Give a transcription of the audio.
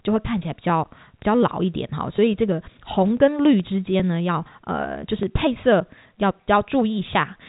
就会看起来比较比较老一点哈。所以这个红跟绿之间呢，要呃就是配色要比较注意一下。